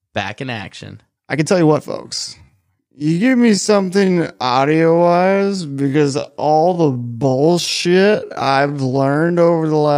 Back in action. I can tell you what, folks. You give me something audio wise because all the bullshit I've learned over the